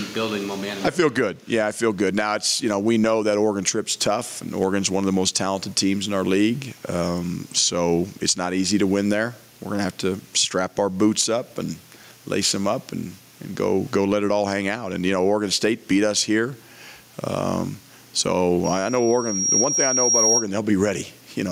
building momentum? I feel good. Yeah, I feel good. Now, it's, you know, we know that Oregon trip's tough, and Oregon's one of the most talented teams in our league. Um, so it's not easy to win there. We're going to have to strap our boots up and lace them up and, and go, go let it all hang out. And, you know, Oregon State beat us here. Um, so I know Oregon, the one thing I know about Oregon, they'll be ready. You